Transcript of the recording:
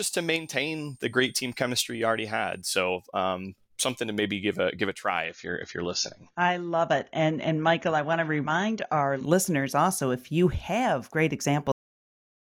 just to maintain the great team chemistry you already had so um, something to maybe give a give a try if you're if you're listening. I love it. And and Michael, I want to remind our listeners also if you have great examples like